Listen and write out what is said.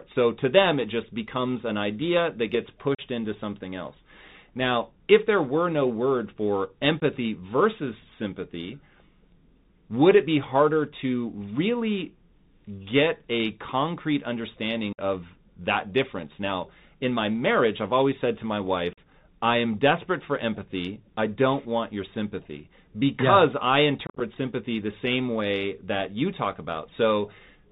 it. So, to them, it just becomes an idea that gets pushed into something else. Now, if there were no word for empathy versus sympathy, would it be harder to really get a concrete understanding of that difference? Now, in my marriage, I've always said to my wife, I am desperate for empathy. I don't want your sympathy because yeah. I interpret sympathy the same way that you talk about. So,